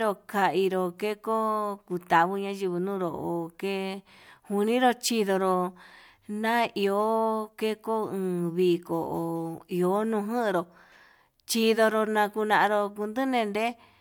kainró keko kutayikui tuxhini nuu nruun ukee uninro chinuró, nanio keko uun viko'o iho nujarnu chinonro nakunaru nnende